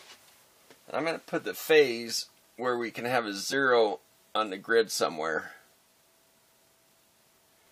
And I'm going to put the phase where we can have a zero on the grid somewhere.